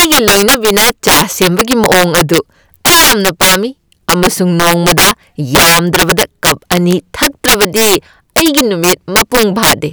ꯑꯩꯒꯤ ꯂꯣꯏꯅꯕꯤꯅ ꯆꯥ ꯁꯦꯝꯕꯒꯤ ꯃꯑꯣꯡ ꯑꯗꯨ ꯑꯩ ꯌꯥꯝꯅ ꯄꯥꯝꯃꯤ ꯑꯃꯁꯨꯡ ꯅꯣꯡꯃꯗ ꯌꯥꯝꯗ꯭ꯔꯕꯗ ꯀꯞ ꯑꯅꯤ ꯊꯛꯇ꯭ꯔꯕꯗꯤ ꯑꯩꯒꯤ ꯅꯨꯃꯤꯠ ꯃꯄꯨꯡ ꯐꯥꯗꯦ꯫